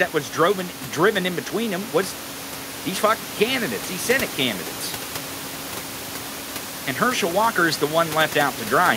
that was driven driven in between them was these fucking candidates, these Senate candidates. And Herschel Walker is the one left out to dry